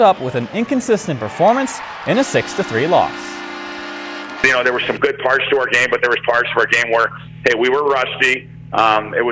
up with an inconsistent performance in a 6-3 loss. You know, there were some good parts to our game, but there was parts of our game where, hey, we were rusty. Um, it was